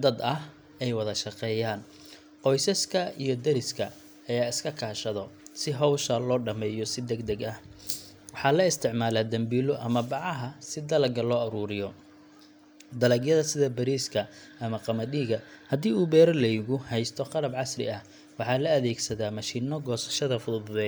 dad ah ay wada shaqeeyaan. Qoysaska iyo deriska ayaa is kaashado si hawsha loo dhammeeyo si degdeg ah. Waxaa la isticmaalaa dambiilo ama bacaha si dalagga loo ururiyo. Dalagyada sida bariiska ama qamadiga haddii uu beeraleygu haysto qalab casri ah, waxaa la adeegsadaa mashiinno goosashada fududeeya.